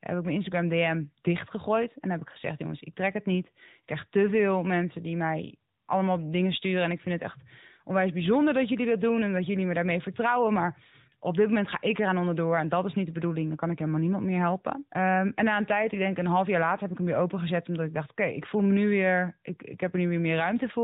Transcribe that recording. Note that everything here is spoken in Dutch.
heb ik mijn Instagram DM dichtgegooid. En heb ik gezegd, jongens, ik trek het niet. Ik krijg te veel mensen die mij allemaal dingen sturen. En ik vind het echt onwijs bijzonder dat jullie dat doen. En dat jullie me daarmee vertrouwen. Maar op dit moment ga ik eraan onderdoor. En dat is niet de bedoeling. Dan kan ik helemaal niemand meer helpen. Ehm, en na een tijd, ik denk een half jaar later, heb ik hem weer opengezet. Omdat ik dacht, oké, ik voel me nu weer... Ik, ik heb er nu weer meer ruimte voor.